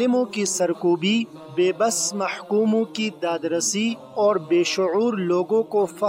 ालिमों की सरकूबी बेबस महकूमों की दादरसी और बेशूर लोगों को